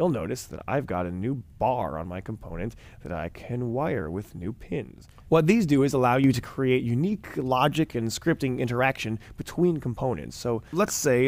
you'll notice that I've got a new bar on my component that I can wire with new pins. What these do is allow you to create unique logic and scripting interaction between components. So let's say